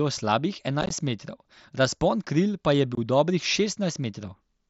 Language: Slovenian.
bilo slabih enajst metrov, razpon kril pa je bil dobrih šestnajst metrov.